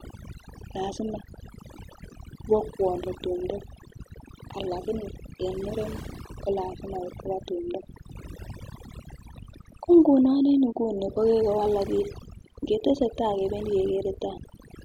lasima kwo kwondo tumdo alakini en mureni kolasima kot kopaa tumdo, ngunon en inguni kokikowalakis ngeteseta kebendi taa